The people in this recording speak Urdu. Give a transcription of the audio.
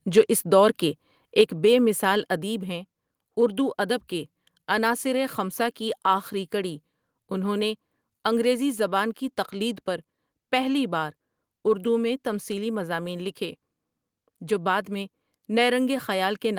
جو اس دور کے ایک بے مثال ادیب ہیں اردو ادب کے عناصرِ خمسہ کی آخری کڑی انھوں نے انگریزی زبان کی تقلید پر پہلی بار اردو میں تمثیلی مضامین لکھے جو بعد میں نیرنگِ خیال کے